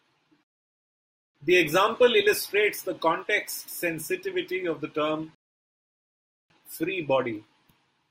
The example illustrates the context sensitivity of the term "free body".